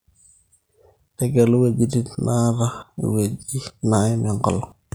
tegelu wuejitin naata uwueji naim enkolong